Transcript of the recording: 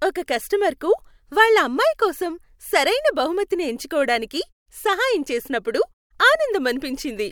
ఒక కస్టమర్కు వాళ్ళ అమ్మాయి కోసం సరైన బహుమతిని ఎంచుకోవడానికి సహాయం చేసినప్పుడు ఆనందమనిపించింది.